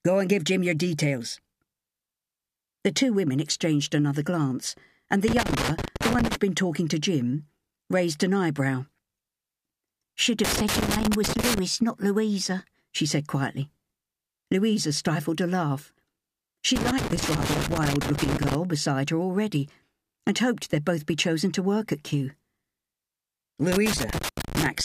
Go and give Jim your details. The two women exchanged another glance and the younger, the one who'd been talking to Jim, raised an eyebrow. Should have said your name was Louis, not Louisa, she said quietly. Louisa stifled a laugh. She liked this rather wild looking girl beside her already, and hoped they'd both be chosen to work at Kew. Louisa, Mac